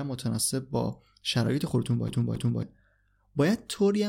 متناسب با شرایط خودتون باشه باید طوری